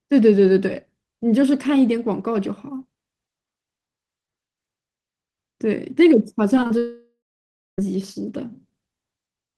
对对对对对，你就是看一点广告就好。对，这个好像就及时的